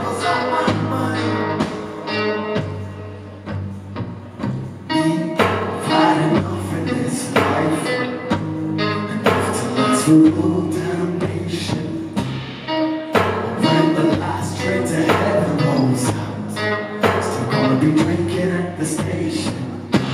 From old time